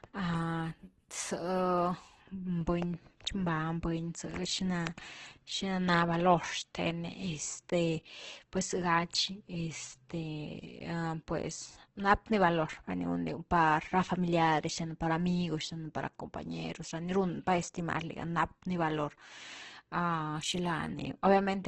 Zë buny, chi mbany buny zë, xina-xina na valor xthen este pues zëga chi este pues nap ni valor va ni gundiu, par ra familiarxtenu, par amigos xthenu, par ra compañer xthenu, ni run pa estimar liga rap ni valor, xilani obvaimente